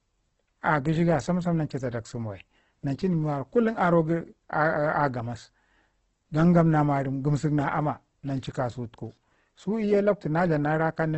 a gəshi samsam nan ci kasau bai, nan cu nən mi kullum aro gəri a gamas. Gangam na marəm gamsak na ama nan cu kasuta ku. Su ii ye na dlam na rakan